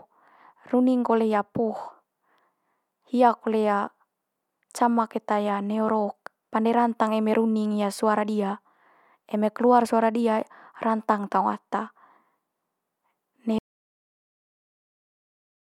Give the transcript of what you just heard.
Runing kole hia poh, hia kole cama keta neho rok, pande rantang hia eme runing hia suara dia. Eme keluar suara dia rantang taung ata, neho